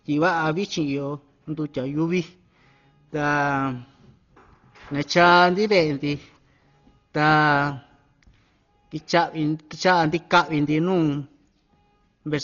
tyi va'a vichin iyo ndutya yuvi ta nachaa‑ndi ve'e‑ndi ta icha'vi kicha'a‑ndi ka'vi‑ndi nuu